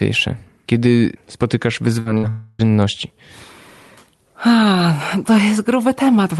łatwiejsze? Kiedy spotykasz wyzwania codzienności? A, to jest gruby temat w